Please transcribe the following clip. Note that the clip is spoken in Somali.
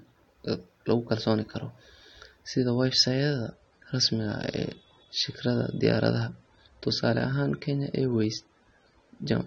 kalsoonaan karo sida website-yada rasmiga ah ee shirkadaha diyaaradaha, tusaale ahaan Kenya Airways,